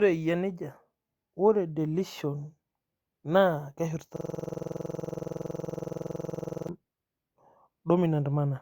ore iyia nejia, ore deletion naa keshurtari dominant manner.